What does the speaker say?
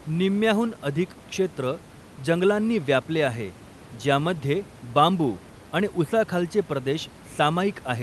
निम्म्याहून अधिक क्षेत्र जंगलांनी व्यापले आहे, ज्यामध्ये बांबू आणि उसाखालचे प्रदेश सामाईक